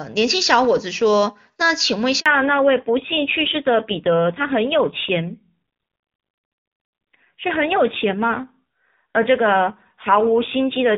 年轻小伙子说，那请问一下，那位不幸去世的彼得，他很有钱，是很有钱吗？呃，这个毫无心机的